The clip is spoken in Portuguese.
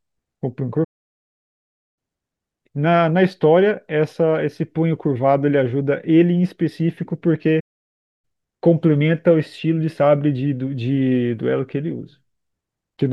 com o punho curvado. Na, na história, essa, esse punho curvado, ele ajuda ele em específico porque complementa o estilo de sabre de, du- de duelo que ele usa, que no